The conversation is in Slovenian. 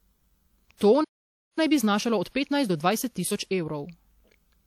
To naj bi znašalo od petnajst do dvajset tisoč evrov.